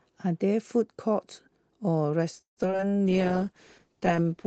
are there food courts or restaurants near